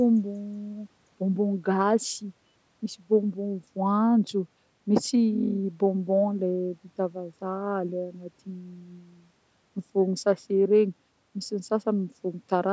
bonbon bonbon gasy, misy bonbon voanjo, misy bonbon le vita vazah le agnaty-y mifôno sachet regny, misy le sasany mifôno